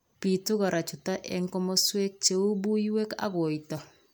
Bitu kora chutok eng' komaswek cheu buonwek ak koito